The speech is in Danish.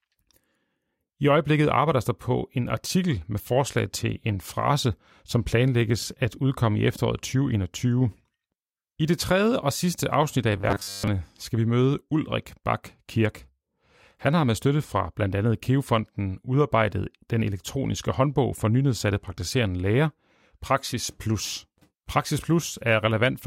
I øjeblikket arbejder der på en artikel med forslag til en frase, som planlægges at udkomme i efteråret 2021. I det tredje og sidste afsnit af iværksætterne skal vi møde Ulrik Bak Kirk. Han har med støtte fra blandt andet Kevfonden udarbejdet den elektroniske håndbog for nynedsatte praktiserende læger, Praksis Plus. Praksis Plus er relevant for